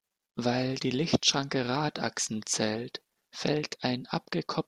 Weil die Lichtschranke Radachsen zählt, fällt ein abgekoppelter